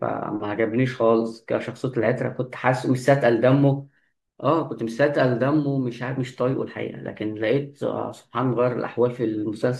فما عجبنيش خالص كشخصيه العتره كنت حاسس مستثقل دمه اه كنت مستثقل دمه مش عارف مش طايقه الحقيقه لكن لقيت آه، سبحان غير الاحوال في المسلسل